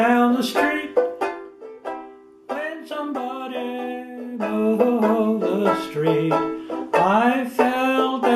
down the street when somebody moved the street. I